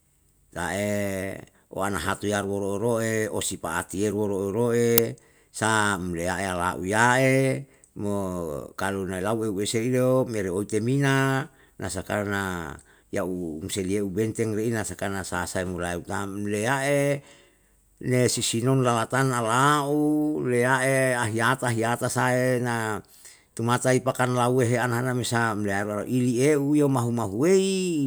Ta'e wanahatu yau roroe osipaati ye roeroe, sam leya'e la'u ya'e, mo kalu nae lau eu esi ye ro, mere oite mina na sakana um siyelu benteng na sakana sa sa'a mulai utam leya'e, ne sisinom lalatan na la'o, leya'e ahiyata ahiyata sae ns tumatai pakan lauwe anana me sam leyaru ili eu iyo mahu mahuwei